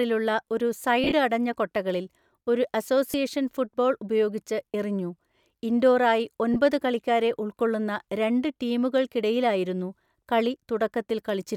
കളറിലുള്ള ഒരു സൈഡ് അടഞ്ഞ കൊട്ടകളിൽ, ഒരു അസോസിയേഷൻ ഫുട്ബോൾ ഉപയോഗിച്ച്എറിഞ്ഞു, ഇൻഡോർ ആയി ഒൻപത് കളിക്കാരെ ഉൾക്കൊള്ളുന്ന രണ്ട് ടീമുകൾക്കിടയിലായിരുന്നു കളി തുടക്കത്തിൽ കളിച്ചിരുന്നത്.